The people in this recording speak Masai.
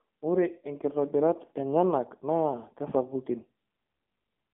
Ore inkitobirat enyenak naa kesapukin.